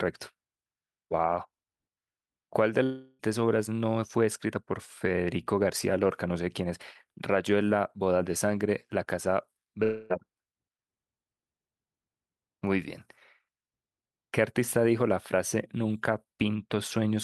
correcto. Wow. ¿Cuál de siguientes obras no fue escrita por Federico García Lorca? No sé quién es. Rayuela, Bodas de Sangre, La Casa Bernard. Muy bien. ¿Qué artista dijo la frase Nunca pinto sueños